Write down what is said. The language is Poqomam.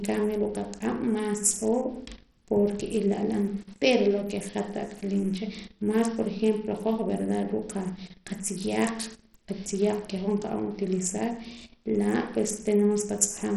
cambio ruu' qaq'ab' maas tz'oo' porke n'ila' ala onteera lo ke hat at'aliim cha maas por ejemplo hoj verda ruu' qa tziyaaq qatziyaaq ke nqab'an utilizar laa' pues tenemos ke nqatz'ajam